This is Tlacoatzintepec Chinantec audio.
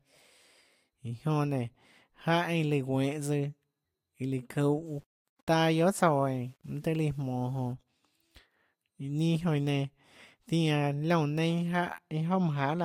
iã jonã nénå jáhã eínã lùã guenhå tsøã iã lùã çuhå taâ guiohà tsouã eínã mønâ tøhê lùã jmonå jonã ninâ jonã iã nenã zianã liónã neinâ jáhã iâ jouà manâ jahà